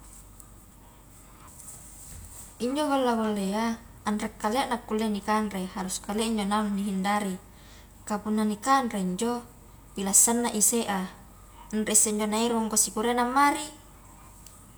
injo golla-golla ya anre kalia nakulle nikanre, harus kalea injo naung nihindari, kapunna nikanre injo pila sanna i se a, anre injo isse nairung ngkua sikurayya na mari.